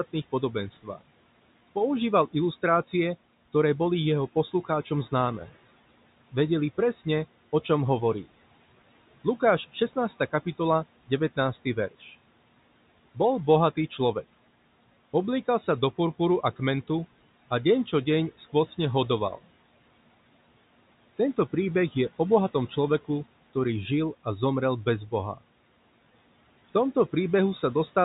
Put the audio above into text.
ostatných podobenstvách. Používal ilustrácie, ktoré boli jeho poslucháčom známe. Vedeli presne, o čom hovorí. Lukáš 16. kapitola 19. verš Bol bohatý človek. Oblíkal sa do purpuru a kmentu a deň čo deň skvostne hodoval. Tento príbeh je o bohatom človeku, ktorý žil a zomrel bez Boha. V tomto príbehu sa dostávame